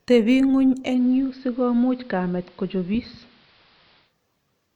Tepi ngony eng yu si komuch kamet kochopis